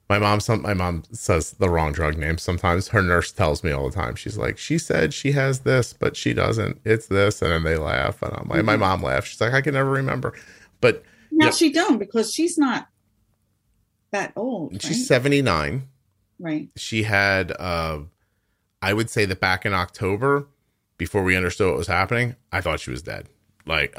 My mom, some, my mom says the wrong drug name sometimes. Her nurse tells me all the time. She's like, she said she has this, but she doesn't. It's this, and then they laugh, and I'm like, mm-hmm. my mom laughs. She's like, I can never remember. But now yeah. she don't because she's not that old. Right? She's 79. Right. She had, uh, I would say that back in October, before we understood what was happening, I thought she was dead. Like